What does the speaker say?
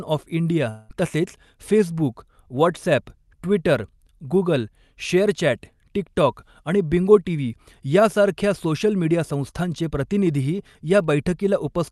of India तसेच Facebook, WhatsApp, Twitter, Google, share chat, TikTok आणि bingo TV यासारख्या social media संस्थांचे प्रतिनिधीही या बैठकीला उपस्थित